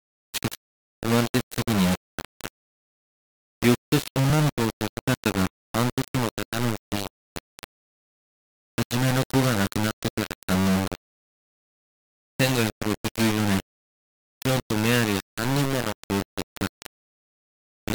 しかし、生まれてすぐに亡くなった。翌年女の子を授かったが、半年も経たぬうちに亡くなった。初めの子が亡くなってから3年後、1564年、ジョンとメアリは3人目の子を授かった。